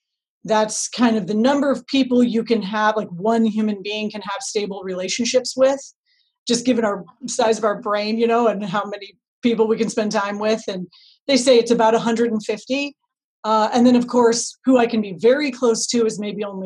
that's kind of the number of people you can have, like one human being can have stable relationships with, just given our size of our brain, you know, and how many people we can spend time with. And they say it's about 150. Uh, and then, of course, who I can be very close to is maybe only